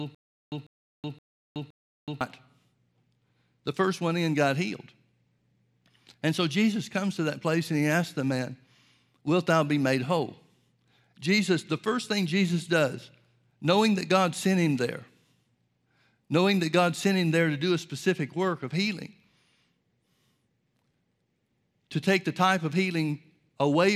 not. The first one in got healed. And so Jesus comes to that place and he asks the man, Wilt thou be made whole? Jesus, the first thing Jesus does, knowing that God sent him there, knowing that God sent him there to do a specific work of healing, to take the type of healing away